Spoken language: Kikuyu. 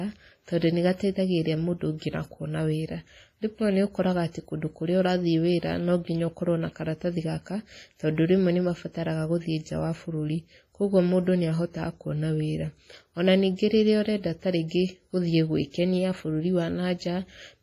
tondũ nĩ gateithagĩrĩria mũndũ ngina kuona wĩra. Rĩmwe nĩ ũkoraga atĩ kũndũ kũrĩa ũrathiĩ wĩra, no nginya ũkorwo na karatathi gaka, tondũ rĩmwe nĩ mabataraga gũthiĩ nja wa bũrũri. Kũguo mũndũ nĩ ahotaga kuona wĩra. Ona ningĩ rĩrĩa ũrenda tarĩngĩ gũthiĩ gwĩkenia bũrũri wa na nja,